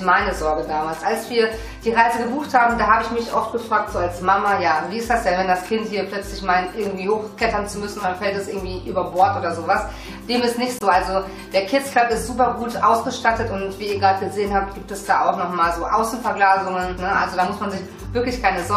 meine Sorge damals. Als wir die Reise gebucht haben, da habe ich mich oft gefragt, so als Mama, ja, wie ist das denn, wenn das Kind hier plötzlich meint, irgendwie hochklettern zu müssen, dann fällt es irgendwie über Bord oder sowas. Dem ist nicht so. Also der Kids Club ist super gut ausgestattet und wie ihr gerade gesehen habt, gibt es da auch nochmal so Außenverglasungen. Ne? Also da muss man sich wirklich keine